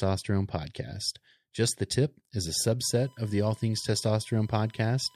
Testosterone podcast. Just the Tip is a subset of the All Things Testosterone podcast